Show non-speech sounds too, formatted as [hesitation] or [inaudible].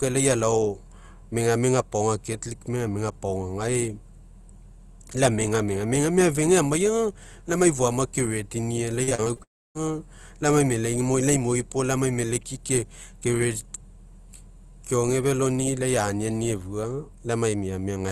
fou alao megamega apaoga, [unintelligible] megamega apaoga gae, lai amegamega. Megamega afegai amaiga, lai emai foama ke [unintelligible] nia, lai agaukae ga [hesitation] lai imoi puo amai meleki ke [hesitation] oge feloni'i aniani efua, lai amai miamia